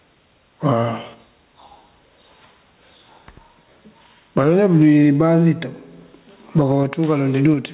waw. Baloŋ njá injeej ibáas itëb buka ţun kaloŋ dí dúuţ